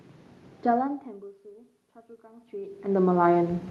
Jalan Tembusu Choa Chu Kang Street and The Merlion